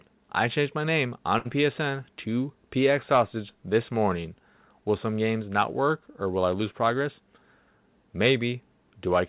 I changed my name on PSN to PX Sausage this morning. Will some games not work or will I lose progress? Maybe. Do I